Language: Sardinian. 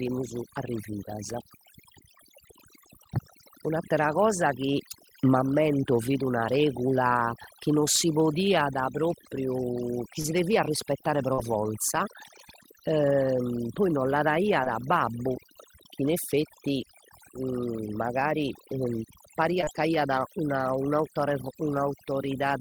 fimus arrividas. Un'attera cosa chi m'ammento fit una regula chi non si podiat propriu, chi si deviat rispettare pro forza e poi no la daiat babbu, chi in effetti mancari pariat c'aiat una un'autoridade